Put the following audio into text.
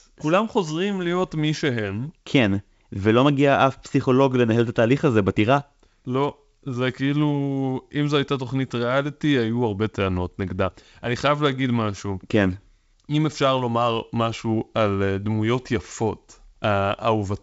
כולם חוזרים להיות מי שהם. כן, ולא מגיע אף פסיכולוג לנהל את התהליך הזה בטירה. לא, זה כאילו, אם זו הייתה תוכנית ריאליטי, היו הרבה טענות נגדה. אני חייב להגיד משהו. כן. אם אפשר לומר משהו על אה, דמויות יפות. אהובתו